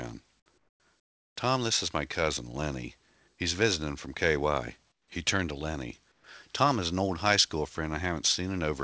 around. Tom, this is my cousin, Lenny. He's visiting from KY. He turned to Lenny. Tom is an old high school friend I haven't seen in over